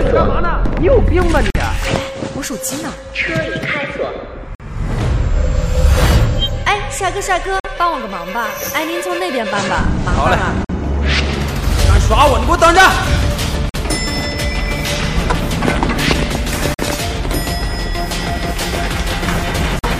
你干嘛呢？你有病吧你？我手机呢？车已开锁。哎，帅哥帅哥，帮我个忙吧。哎，您从那边搬吧，麻烦了。敢耍我，你给我等着。